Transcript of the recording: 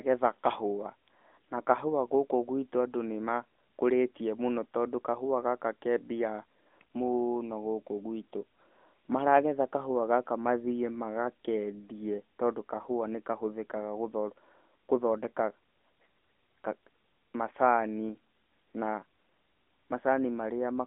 kahũa, na kahũa gũkũ gwitũ andũ nĩ makũrĩtie mũno tondũ kahũa gaka ke mbia mũno gũkũ gwitũ. Maragetha kahũa gaka mathiĩ magakendie, tondũ kahũa nĩ kahũthĩkaga gũthondeka macani na macani marĩa